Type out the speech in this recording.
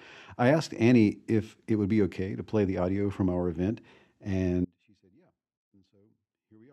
I asked Annie if it would be okay to play the audio from our event, and